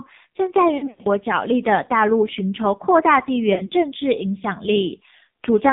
正在与美国角力的大陆寻求扩大地缘政治影响力，主张